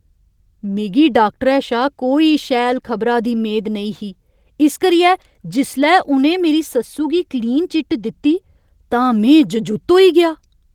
मिगी डाक्टरै शा कोई शैल खबरा दी मेद नेईं ही इस करियै जिसलै उ'नें मेरी सस्सु गी क्लीन चिट दित्ती तां में जजुत्त होई गेआ।